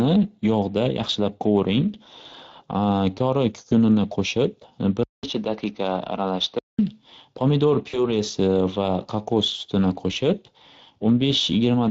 yog'da yaxshilab qoviring kori kukinini qo'shib bir necha daqiqa aralashtiring pomidor pyuresi va kakos sutini qo'shib o'n besh yigirma